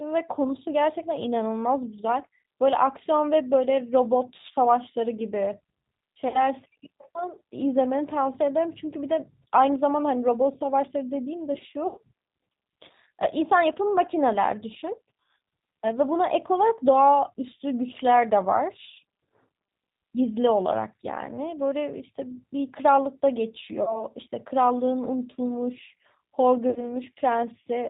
ve konusu gerçekten inanılmaz güzel. Böyle aksiyon ve böyle robot savaşları gibi şeyler seviyorsan izlemeni tavsiye ederim. Çünkü bir de aynı zamanda hani robot savaşları dediğim de şu, e, insan yapımı makineler düşün. E, Ve buna ek olarak doğaüstü güçler de var. Gizli olarak yani. Böyle işte bir krallıkta geçiyor. İşte krallığın unutulmuş, hor görülmüş prensi